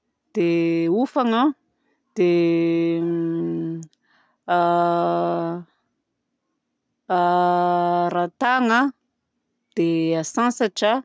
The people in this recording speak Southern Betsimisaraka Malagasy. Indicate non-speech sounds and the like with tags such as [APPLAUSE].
dia hofagna a dia [HESITATION] ratagna dia asansatra.